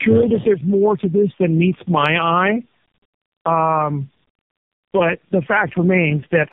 sure that there's more to this than meets my eye. Um, but the fact remains that